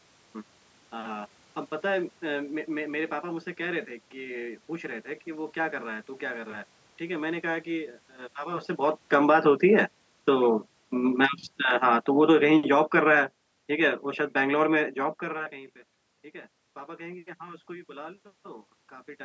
हम्म, हाँ अब पता है अ, मे, मे, मेरे पापा मुझसे कह रहे थे कि पूछ रहे थे कि वो क्या कर रहा है तू क्या कर रहा है ठीक है मैंने कहा कि अ, पापा उससे बहुत कम बात होती है तो मैं उस- हाँ तो वो तो कहीं जॉब कर रहा है ठीक है वो शायद बैंगलोर में जॉब कर रहा है कहीं पे ठीक है पापा कहेंगे कि हाँ उसको भी बुला लो काफी